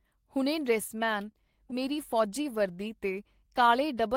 ਹੁਣੇ ਡਰੈਸਮੈਨ ਮੇਰੀ ਫੌਜੀ ਵਰਦੀ ਤੇ ਕਾਲੇ ਡਬਲ